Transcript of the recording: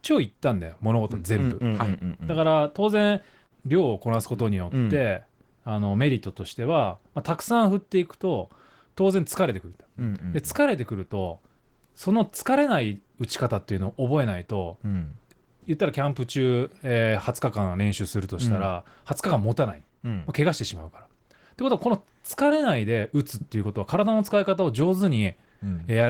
長一短だよ物事全部、はい、だから当然量をこなすことによって、うん、あのメリットとしては、まあ、たくさん振っていくと当然疲れてくる、うんうん、で疲れてくるとその疲れない打ち方っていうのを覚えないと、うん、言ったらキャンプ中、えー、20日間練習するとしたら、うん、20日間持たない、うん、怪我してしまうからってことはこの疲れないで打つっていうことは体の使い方を上手に、うんえ